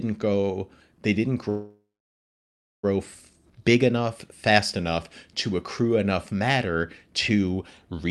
didn't go they didn't grow f- big enough fast enough to accrue enough matter to